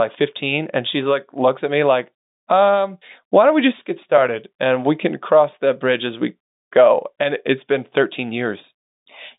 like 15. And she's like, looks at me like, um, why don't we just get started and we can cross that bridge as we go? And it's been 13 years.